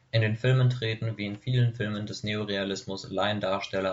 In den Filmen treten, wie in vielen Filmen des Neorealismus, Laiendarsteller